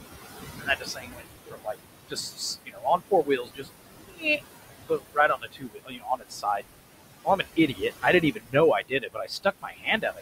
and that just thing went from like just you know on four wheels, just boom, right on the two wheel, you know, on its side. Well, I'm an idiot. I didn't even know I did it, but I stuck my hand out, I